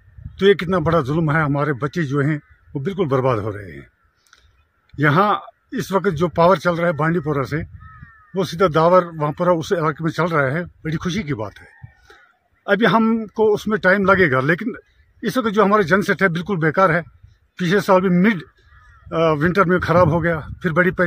तो ये कितना बड़ा जुल्म है हमारे बच्चे जो हैं वो बिल्कुल बर्बाद हो रहे हैं यहाँ इस वक्त जो पावर चल रहा है बांडीपोरा से वो सीधा दावर वहाँ पर उस इलाके में चल रहा है बड़ी खुशी की बात है अभी हमको उसमें टाइम लगेगा लेकिन इस वक्त जो हमारा सेट है बिल्कुल बेकार है पिछले साल भी मिड विंटर में ख़राब हो गया फिर बड़ी